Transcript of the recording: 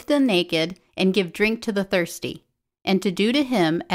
the naked, and give drink to the thirsty, and to do to him as